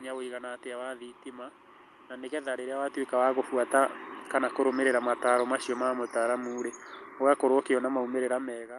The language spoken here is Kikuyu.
ũigana atia wa thitima, na nĩgetha rĩrĩa watuĩka wa gũbuata kana kũrũmĩrĩra mataaro macio ma ataaramu rĩ, ũgakorwo ũkĩona maumĩrĩra mega